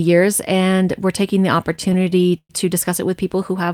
years and we're taking the opportunity to discuss it with people who have